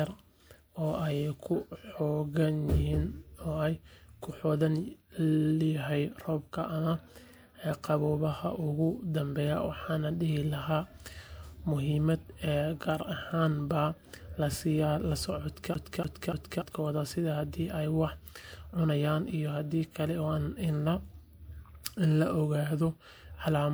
oo ay kuhogan yixiin robka ama qabobaha ogudambeya, waxana dihi laha muxiimad ay gaar ahan ba lasiyaa lasocofka cafimadka sidha hadhi ay wax cunayan iyo hadhii kale wa in laogado hadhi